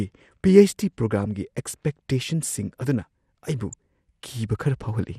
ꯄꯤ. H. D. ꯄ꯭ꯔꯣꯒ꯭ꯔꯥꯝꯒꯤ ꯑꯦꯛꯁꯄꯦꯛꯇꯦꯁꯟꯁꯤꯡ ꯑꯗꯨꯅ ꯑꯩꯕꯨ ꯀꯤꯕ ꯈꯔ ꯐꯥꯎꯍꯜꯂꯤ ꯫